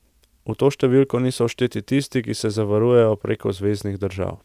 V to številko niso všteti tisti, ki se zavarujejo preko zveznih držav.